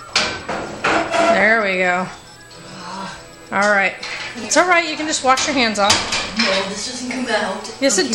There we go. All right. It's all right. You can just wash your hands off. No, this doesn't come out. Yes, it